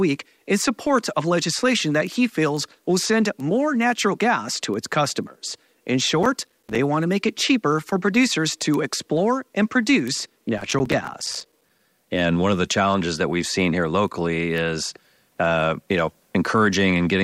week in support of legislation that he feels will send more natural gas to its customers. In short, they want to make it cheaper for producers to explore and produce natural gas. And one of the challenges that we've seen here locally is, uh, you know, encouraging and getting